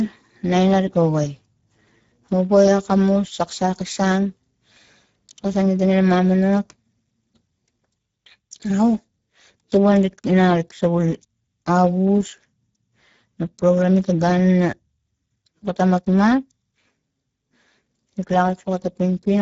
nainaren awai. agai akamus saksak i sang koso nating ina mamanot au tawan ik ina sokul abus na program ina gun ina ota matmat ilak ina soko to pingping